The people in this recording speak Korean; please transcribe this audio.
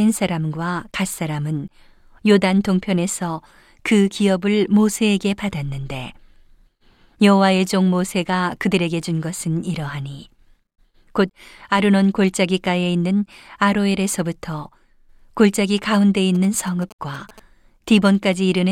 사람과 갓 사람은 요단 동편에서 그 기업을 모세에게 받았는데 여호와의 종 모세가 그들에게 준 것은 이러하니 곧 아르논 골짜기가에 있는 아로엘에서부터 골짜기 가운데 있는 성읍과 디본까지 이르는